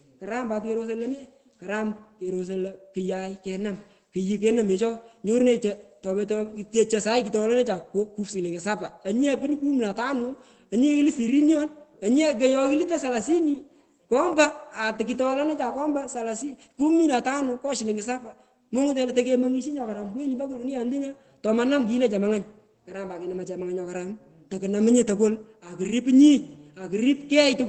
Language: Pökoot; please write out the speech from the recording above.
karam pat kerosoi lone karam pat kerosoi lo kuyai kenam kuyi kenomisho nyorunenyi cho tokucho cho saii kitolenacha shilingi sapa onyu ye pun kumi na tano onyiye kilut sirinion onyu ye koyoi lutoi salasini komba atukitolonecha komba salasin kumi na tano ngo shilingi sapa mongutenye lo tokemongishuyi nyokaram kweli mpo dunianete nya tomanam kuyini le chemangany. Karam pat kenomoi chemangany nyokaram tokunamunyi tukul akuripunyi akurip key